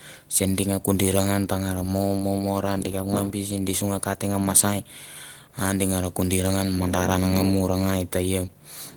Sen di nga kuder ngan ta nga ra mo mo ra di kap nga bisi. di su nga ka ateng nga masai a ding ra kunder ngan an mi mandar an angan murangai ta ia